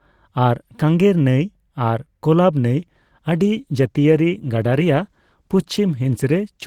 ᱟᱨ ᱠᱟᱝᱜᱮᱨ ᱱᱟᱹᱭ ᱟᱨ ᱠᱳᱞᱟᱵ ᱱᱟᱹᱭ ᱟᱲᱤ ᱡᱟᱹᱛᱭᱟᱹᱨᱤ ᱜᱟᱰᱟ ᱨᱮᱱᱟᱜ ᱯᱩᱪᱷᱤᱢ ᱦᱤᱸᱥ ᱨᱮ